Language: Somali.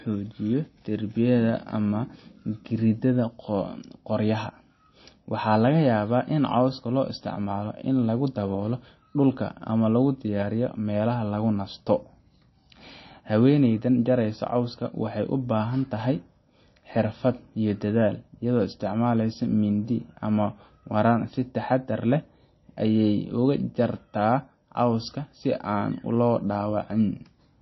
xoojiyo derbiyada ama gidaarrada qoryaha. Waxaa laga yaabaa in cawska loo isticmaalo in lagu daboolo dhulka ama lagu diyaariyo meelaha lagu nasto. Haweeneyda jaraysa cawska waxay u baahan tahay xirfad iyo dadaal, iyadoo isticmaaleysa mindi ama waran si taxaddar leh ayey uga jartaa cawska si aan loo dhaawicin